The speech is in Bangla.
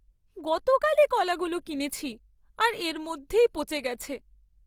গতকালই কলাগুলো কিনেছি আর এর মধ্যেই পচে গেছে।